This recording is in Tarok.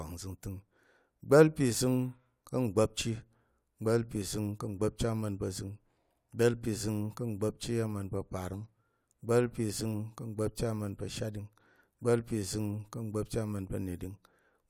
fangzəngtəng, igba̱l pi zəng ka̱ ngba̱pchi, igba̱l pi zəng ka̱ ngba̱pchi ama̱n pa̱ zəng, igba̱l pi zəng ka̱ ngba̱pchi ama̱n pa̱ parəm, igba̱l pi zəng ka̱ ngba̱pchi ama̱n pa̱ shatɗing, igba̱l pi zəng ka̱ ngba̱pchi ama̱n pa̱ neɗing,